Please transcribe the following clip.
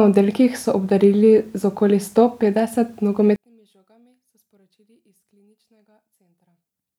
oddelkih so obdarili z okoli sto petdeset nogometnimi žogami, so sporočili iz Kliničnega centra.